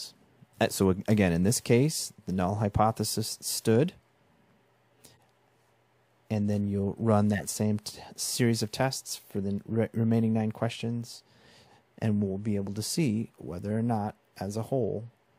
Uh, so again, in this case, the null hypothesis stood. And then you'll run that same series of tests for the re remaining nine questions and we'll be able to see whether or not, as a whole,